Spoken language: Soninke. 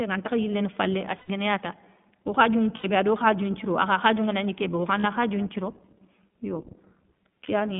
antakha yiléné falé aséguénéya ta okhadiounŋ kébé ado okhadiou nthiro, akha khadiou nganagni kébé okha na khadiou nthiro yo. Kéyani